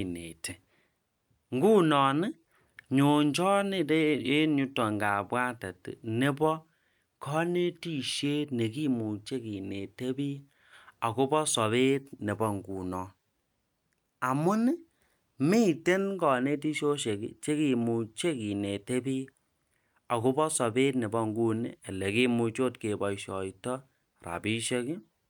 kinete ngunon nyonjan en yuton kabwatet Nebo kanetishet neimuche kinete bik akoba Sabet Nebo ingunon amun miten kanetishoshek cheimuche kenete bik akoba Sabet Nebo inguni neimuche okot kibaishoitoi rabishek